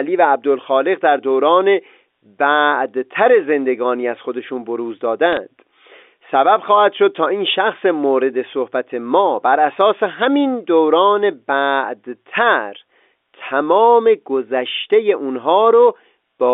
علی و عبدالخالق در دوران بعدتر زندگانی از خودشون بروز دادند سبب خواهد شد تا این شخص مورد صحبت ما بر اساس همین دوران بعدتر تمام گذشته اونها رو